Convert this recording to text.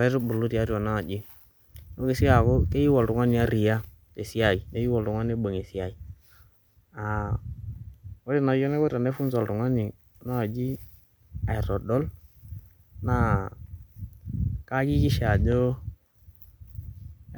nkaitubulu tiatua ena aji. Nitoki sii aaku keyeu oltung'ani aria te siai neyeu oltung'ani oibung' esiai. Aa ore nai enaiko tenaifunza oltung'ani naaji aitodol naa kaakikisha ajo